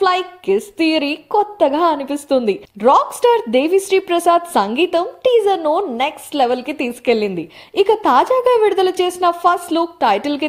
butterfly kiss theory కొత్తగా అనిపిస్తుంది rock star Devi Sri Prasad సంగీతం టీజర్ ను నెక్స్ట్ లెవెల్ కి తీసుకెళ్లింది ఇక తాజాగా విడుదల చేసిన ఫస్ట్ లుక్ టైటిల్ కి